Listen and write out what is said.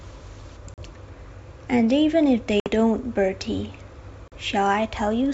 And even if they don't — Bertie, shall I tell you